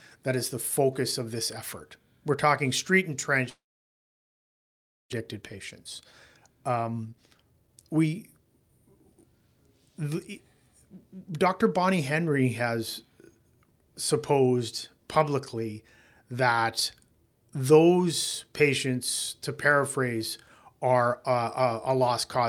that is the focus of this effort. We're talking street entrenched, addicted patients. Um, we, the, Dr. Bonnie Henry has supposed publicly that those patients, to paraphrase, are uh, a, a, lost cause